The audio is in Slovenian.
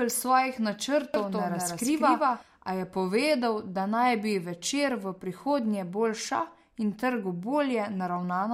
svojih načrtov ne razkriva, a je povedal, da naj bi bil Večer v prihodnje boljša in trgu bolje naravnana